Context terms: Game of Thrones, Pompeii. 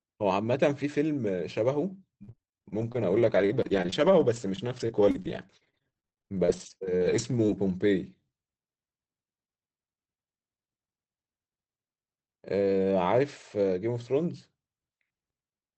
هو عامه في فيلم شبهه ممكن اقول لك عليه ب- يعني شبهه بس مش نفس الكواليتي يعني بس آه، اسمه بومبي آه، عارف جيم اوف ثرونز